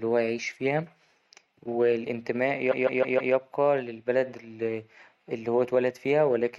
هو يعيش فيها والإنتماء يبقى للبلد الـ ـ اللي هو أتولد فيها ولكنه